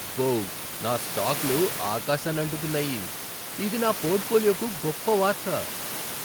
అబ్బో, నా స్టాక్లు ఆకాశాన్నంటుతున్నాయి! ఇది నా పోర్ట్ఫోలియోకు గొప్ప వార్త.